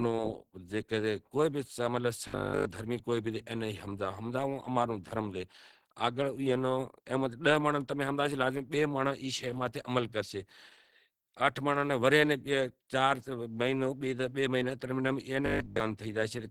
نو کے ناں بھ سناتنی دھرم نوں ہمزانڑ اماں نو دھرم سے اگر ڈاہ مانڑاں نوں تمیں ہمزاشو تو بئے مانڑوں ای ماتھے عمل کرشیں۔ اٹھ مانڑوں ناں وڑے بھی چار ترن مہینڑا اینے بھی گیان تھئی زاشے کہ